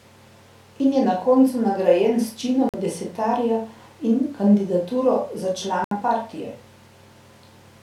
In je na koncu nagrajen s činom desetarja in kandidaturo za člana partije.